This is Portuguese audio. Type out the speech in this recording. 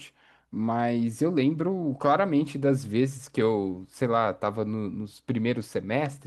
mas eu lembro claramente das vezes que eu, sei lá, tava no- nos primeiros semestres,